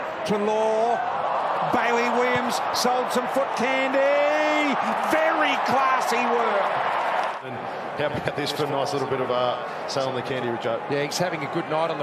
to Law. Bailey Williams sold some foot candy. Very classy work. And how about this for a nice little bit of uh, selling the candy, Richo? Yeah, he's having a good night on the